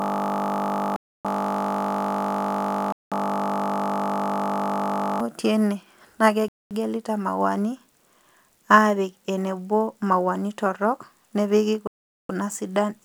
ootii ene naa kegelita imauani, apik enebo imauani torok, nepiki kuna sidan